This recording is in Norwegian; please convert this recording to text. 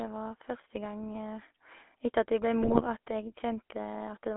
Det var første gang etter at jeg ble mor at jeg kjente at det